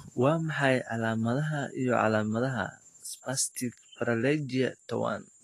Waa maxay calaamadaha iyo calaamadaha Spastic paraplegia tawan?